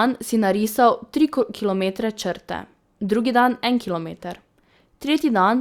si narisal tri kilometre črte, drugi dan en kilometer, tretji dan